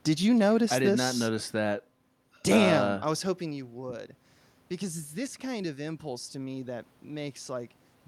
Did you notice I did this? not notice that. Damn, uh, I was hoping you would. Because it's this kind of impulse to me that makes like